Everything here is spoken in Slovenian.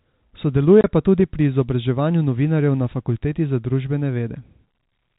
Sodeluje pa tudi pri izobraževanju novinarjev na Fakulteti za družbene vede.